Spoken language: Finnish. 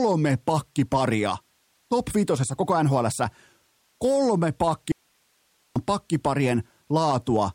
kolme pakkiparia. Top 5 koko NHL kolme pakkiparia, pakkiparien laatua